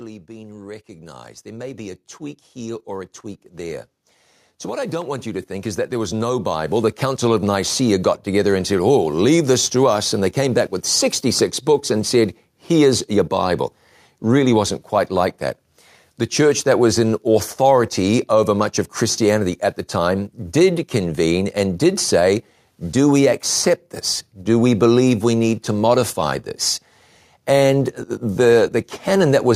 been recognized. There may be a tweak here or a tweak there. So, what I don't want you to think is that there was no Bible. The Council of Nicaea got together and said, Oh, leave this to us. And they came back with 66 books and said, Here's your Bible. Really wasn't quite like that. The church that was in authority over much of Christianity at the time did convene and did say, Do we accept this? Do we believe we need to modify this? And the, the canon that was